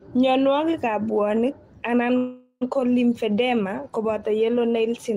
Myonwogik ab bwonik anan ko lymphedema koboto Yellow nail